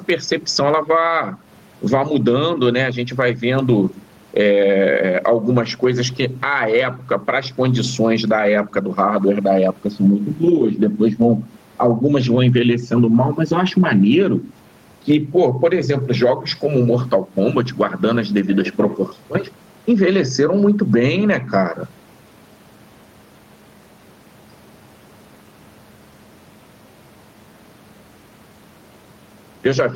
percepção ela vá, vá mudando, né? A gente vai vendo é, algumas coisas que, à época, para as condições da época, do hardware da época, são muito boas, depois vão, algumas vão envelhecendo mal, mas eu acho maneiro que, por por exemplo, jogos como Mortal Kombat, guardando as devidas proporções, envelheceram muito bem, né, cara? Eu já